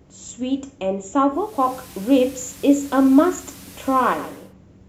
sweet and sour pork ribs is a must try